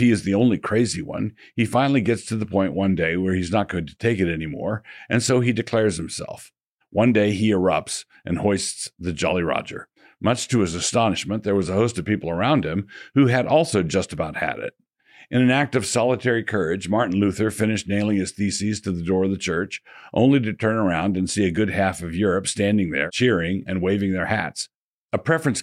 he is the only crazy one, he finally gets to the point one day where he's not going to take it anymore, and so he declares himself. One day he erupts and hoists the Jolly Roger. Much to his astonishment, there was a host of people around him who had also just about had it. In an act of solitary courage, Martin Luther finished nailing his theses to the door of the church, only to turn around and see a good half of Europe standing there, cheering and waving their hats. A preference